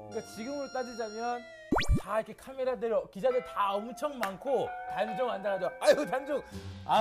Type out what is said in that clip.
그러니까 지금으로 따지자면 다 이렇게 카메라들 기자들 다 엄청 많고 단종 안 달아줘. 아유 단종.